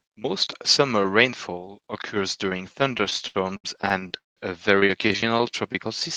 Most summer rainfall occurs during thunderstorms and a very occasional tropical system.